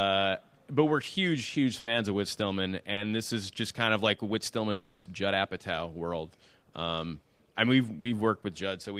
Uh, but we're huge, huge fans of Whit Stillman, and this is just kind of like Whit Stillman Judd Apatow world. Um, mean we've we've worked with Judd, so